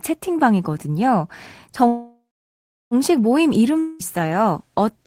채팅방이거든요. 정식 모임 이름도 있어요.